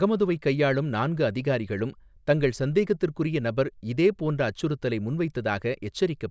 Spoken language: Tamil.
அகமதுவைக் கையாளும் நான்கு அதிகாரிகளும் தங்கள் சந்தேகத்திற்குறிய நபர் இதேபோன்ற அச்சுறுத்தலை முன்வைத்ததாக